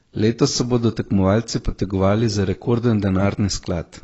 Letos se bodo tekmovalci potegovali za rekorden denarni sklad.